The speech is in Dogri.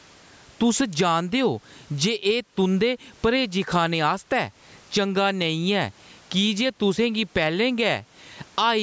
! तुस जानदे ओ जे एह् तुंʼदे पर्‌हेजी खाने आस्तै चंगा नेईं ऐ की जे तुसें गी पैह्‌लें गै हाई